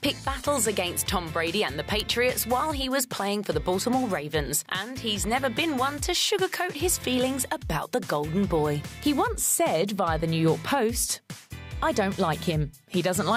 battles against Tom Brady and the Patriots while he was playing for the Baltimore Ravens, and he's never been one to sugarcoat his feelings about the Golden Boy. He once said via the New York Post, I don't like him. He doesn't